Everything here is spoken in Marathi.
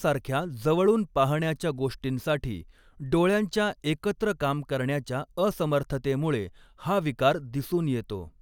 जवळून पाहण्याच्या गोष्टींसाठी डोळ्यांच्या एकत्र काम करण्याच्या असमर्थतेमुळे हा विकार दिसून येतो.